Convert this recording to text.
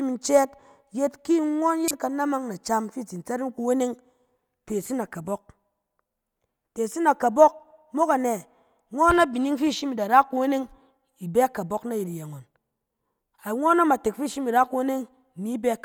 in cɛɛt yet, ki ngɔn yet kanamang na acam fɛ i tsi tsɛt yin kuweneng, tes yin akabɔk. Tes yin akabɔk, mok anɛ? Ngɔn abining fi ishim da ra kuweneng i bɛ akabɔk ayɛt iyɛ ngɔn. Ngɔn amatek fi ishim i ra kuweneng ni bɛ